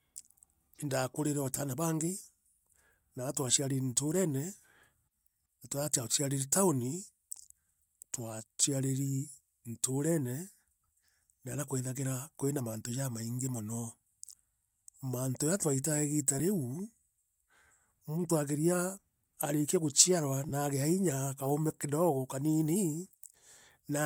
indaakurire ota aana bangi, naa twachiariri, ntuurene, a taoni, twaachiariri ntuurene, naria kwethagira kwina maantu jaamangi mono. Maantu jaa twaitaa igita riu, muntu aageria aarikia guchiarwa, na agea inya, na kauume kidogo kaniini,